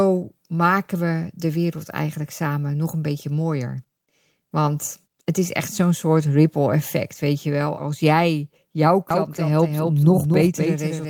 zo maken we de wereld eigenlijk samen nog een beetje mooier. Want het is echt zo'n soort ripple effect, weet je wel. Als jij jouw klanten helpt om nog betere resultaten